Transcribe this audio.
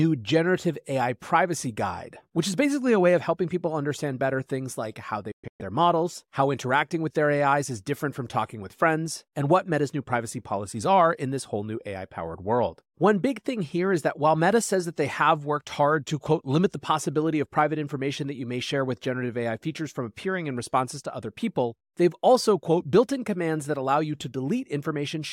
new generative AI privacy guide, which is basically a way of helping people understand better things like how they've trained their models, how interacting with their AIs is different from talking with friends, and what Meta's new privacy policies are in this whole new AI powered world. One big thing here is that while Meta says that they have worked hard to, quote, limit the possibility of private information that you may share with generative AI features from appearing in responses to other people, They've also, quote, built in commands that allow you to delete information